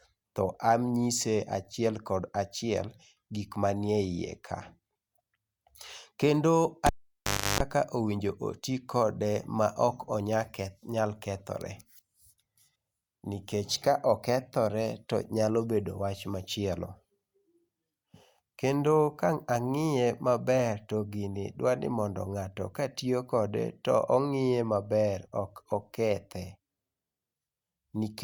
to anyise achiel kod achiel gik manieiye kanyo. Kendo kaka owinjo oti kode maok onyal kethore, nikech ka okethore to nyalo bedo wach machielo. Kendo ka ang'iye maber to gini dwa ni mondo ng'ato katiyo kode , to ong'iye maber ok okethe,